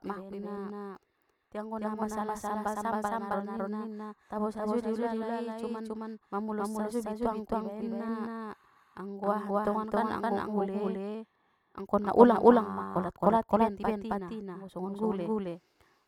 mahg ku ibaenna, te anggo namasalah sambal sambal naron ninna, tabo sajo dei ulala i cuman, mamulos sajo bituangku ibaenna, anggo aha tongankan anggo gule, angkon na ulang ma kolat kolat i baen patina, anggo songon gule,